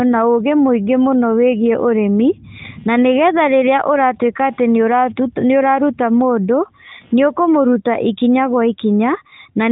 na ũgĩ mũingĩ mũno wĩgiĩ ũrĩmi, na nĩgetha rĩrĩa ũratwĩka atĩ nĩũratũ nĩũraruta mũndũ, nĩũkũmũruta ikinya gwa ikinya, na